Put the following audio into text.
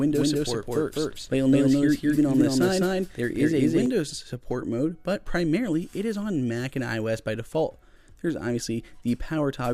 Windows support first. But you'll notice here, even on this side, there is a Windows support mode, but primarily it is on Mac and iOS by default. There's obviously the power toggle